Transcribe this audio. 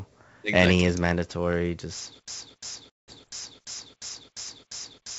Exactly. Any is mandatory. Just